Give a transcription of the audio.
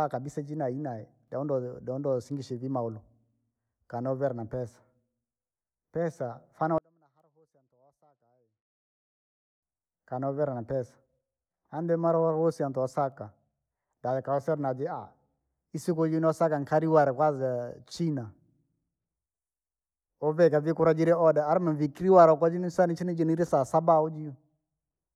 kabisa jina inai, daundoje daundoje singi ishivivima ulo. Kaane uvire na mpesaa, pesa fana ulome na hani hoosi kantu hosaka ayi, kaa navire nampesa, yaani ndima lovagusia ntosaka, dayakausila najii, isika iji nosaka nkali weree kwanza china, ovekavikula jira oda arume nvikilawara kojinesani chini jinile sasaba aujii.